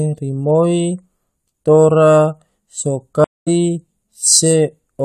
rimoi tora so kali se